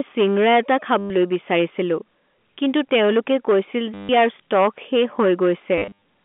ছিংৰা এটা খাবলৈ বিচাৰিছিলো কিন্তু তেওঁলোকে কৈছিল ইয়াৰ ষ্টক শেষ হৈ গৈছে।